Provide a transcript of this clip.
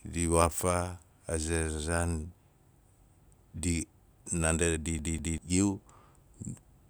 di waa faa a ze ra zaan naangu di giu,